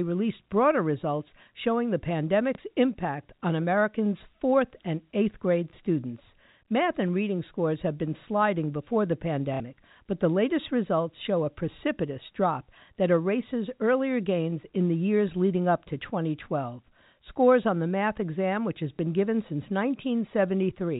released broader results showing the pandemic's impact on Americans' fourth and eighth grade students. Math and reading scores have been sliding before the pandemic, but the latest results show a precipitous drop that erases earlier gains in the years leading up to 2012. Scores on the math exam, which has been given since 1973,